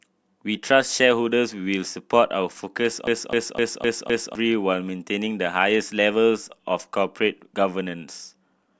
we trust shareholders will support our focus on recovery while maintaining the highest levels of corporate governance